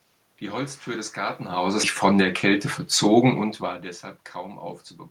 Die Holztür des Gartenhauses sich von der Kälte verzogen und war deshalb kaum aufzubekommen.